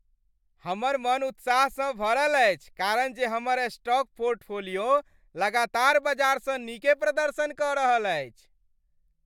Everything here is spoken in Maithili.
हमर मन उत्साहसँ भरल अछि कारण जे हमर स्टॉक पोर्टफोलियो लगातार बजारसँ नीके प्रदर्शन कऽ रहल अछि।